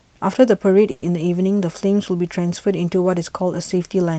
after the parade in the evening the flames will be transferred into what is called a safety